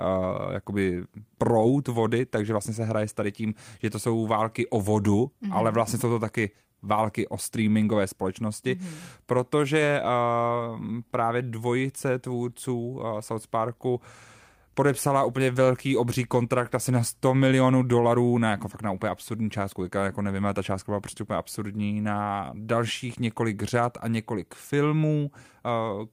jakoby prout vody, takže vlastně se hraje s tady tím, že to jsou války o vodu, mm-hmm. ale vlastně jsou to taky války o streamingové společnosti, mm. protože uh, právě dvojice tvůrců uh, South Parku podepsala úplně velký obří kontrakt asi na 100 milionů dolarů na jako fakt na úplně absurdní částku, jako nevím, ale ta částka byla prostě úplně absurdní, na dalších několik řad a několik filmů, eh,